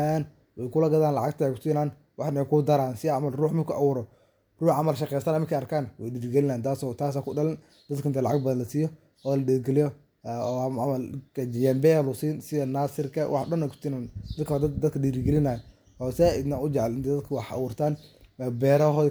geynayan lacagta ay kusinayan waxna wey kugu darayan ,rux camal shaqeysanaya markey arkan wey diragalinayan tasa kudalani, dadka inta lacag badan lasiyo oo ladiragaliyo jembeyaha lagu sini sidha nasirka ,dadkan waa dad dadka diragalinayaa oo zaid u jecel iney wax aburtan oo berahodi wax